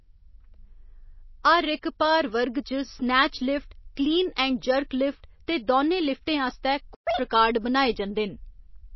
हर इक भार वर्ग च snatch lift, clean and jerk lift ते दौनें लिफ्टें आस्तै कुल रिकार्ड बनाए जंदे न।